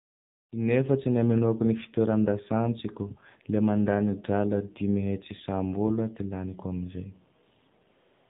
In'efatsy ny amenoako ny fitoeran-dasatsiko. Le mandany drala Dimy hetsy isam-bola ty laniko amizay.